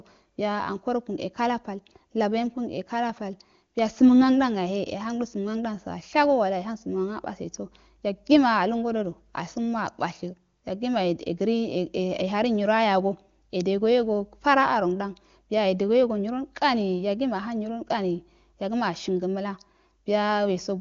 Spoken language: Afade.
biyu aur kərokun e kalapar larbo enkun ekola pal biyu samanm gbayorhe səmən angadan e abhago wala yehan səmən ongdan abois ebo yagima alungodo abumwa kwashi yogima yigəri e ehari nyirro a yago yedegoo yogo faraha rongdan biya yedegoyo go nyi ronarni yagima a hann yiro kani yagima a hannyro inkari yagima a hannəla bya weso a